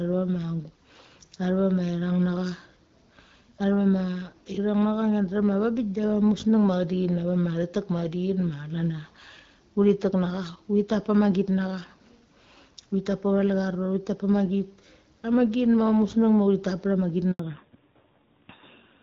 pechave ma tha ve mathang necha. Atheve ma, thang nge drem cha a veng bik de ave musang machedechen a ve ma the tek ma chedechen ma chlan cha uthi tek necha. Uthi tap pa na ma git necha. Uthi tap pa utha lechar ura uthi tap pa ma git. A ma git ma museng ma uthi tap pecha ma git necha.